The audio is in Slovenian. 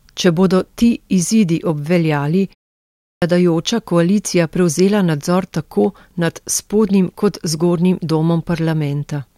Če bodo ti izidi obveljali, vladajoča koalicija prevzela nadzor tako nad spodnjim kot zgornjim domom parlamenta.